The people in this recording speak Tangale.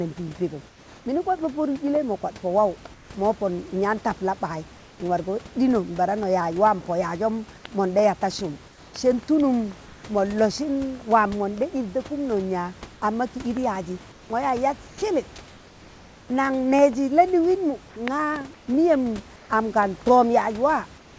anambẹẹn pim pịbụm, mịni kwa pọ pọdụk ɗịle ma kwad po wawụ ma pọnụm nyaan tạp la ɓayị, nwargọ ɗịnọ n badụno yaaj wam po yajom mọnɗa yaa ta sum sẹn tụlụm mọn losịn wam monɗa ịl ta kụmno n ya, amma kị ịd yaajị mọya yaad sịlịp nan nẹẹjị lalịịnmụ nga mịyẹm am gan tọm yaaj wa,